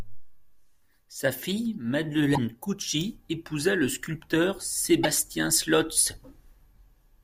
Sa fille Madeleine Cucci épousa le sculpteur Sébastien Slodtz.